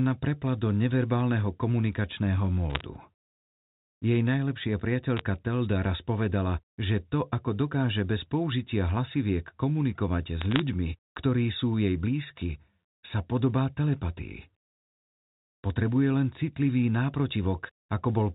prepla do neverbálneho komunikačného módu. Jej najlepšia priateľka Telda raz povedala, že to, ako dokáže bez použitia hlasiviek komunikovať s ľuďmi, ktorí sú jej blízky, sa podobá telepatii. Potrebuje len citlivý náprotivok, ako bol